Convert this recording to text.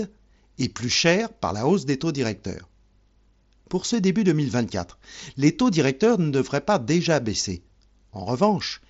et plus cher par la hausse des taux directeurs. Pour ce début 2024, les taux directeurs ne devraient pas déjà baisser. En revanche,